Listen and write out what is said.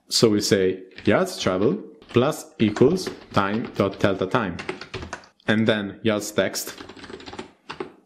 So we say yards travel plus equals time dot delta time, and then yards text